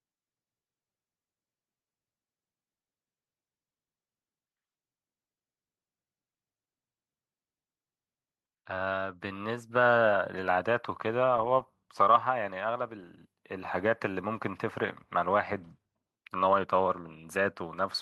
آه، بالنسبة للعادات وكده هو بصراحة يعني اغلب ال- الحاجات اللي ممكن تفرق مع الواحد ان هو يطور من ذاته ونفسه